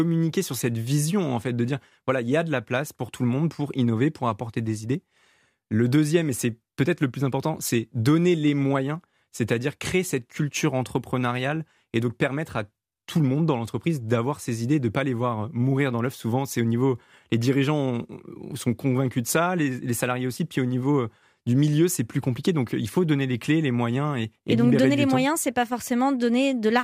communiquer sur cette vision, en fait, de dire, voilà, il y a de la place pour tout le monde, pour innover, pour apporter des idées. Le deuxième, et c'est peut-être le plus important, c'est donner les moyens, c'est-à-dire créer cette culture entrepreneuriale et donc permettre à tout le monde dans l'entreprise d'avoir ses idées, de ne pas les voir mourir dans l'œuf. Souvent, c'est au niveau. Les dirigeants sont convaincus de ça, les, salariés aussi, puis au niveau euh, du milieu, c'est plus compliqué. Donc, euh, il faut donner les clés, les moyens. Et, et, donc, donner les moyens, moyens, c'est pas forcément donner de